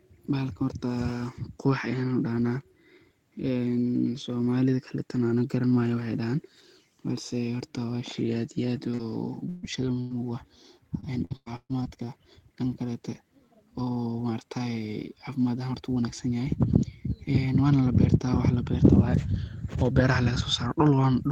bahalka horta quwax Aya dahnah ee somlida kaleto Anika Karan mayo waayo waxay dahan balsi wa sheey aad iyo aad oo bulshada muhim ugu aah danga cafimdkaa dankakolotay , oo maaragtay cafimad ahaan wuu u wanagsantahay ee Wana la beerta wax labeertoh waye oo beeraha lagasoasroh